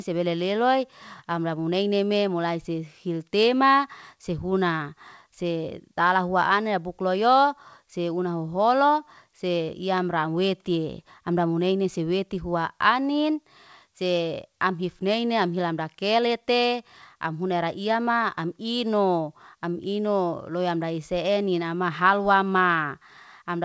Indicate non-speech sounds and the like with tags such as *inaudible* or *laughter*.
sebelai leloy amra munai ne me mulai se hil tema, se *noise* huna. Se tala hua ane, abukloyo se unahoholo, se iy amra wetie. Amra munei ne, seweti hua anin se amhif nei ni amhilam rakele te, am huna raiya ma, am ino. Am ino loy amrai se eni nama halwama, amda